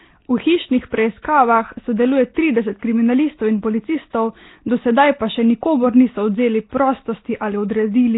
V hišnih preiskavah sodeluje trideset kriminalistov in policistov, do sedaj pa še nikomur niso odvzeli prostosti ali odredili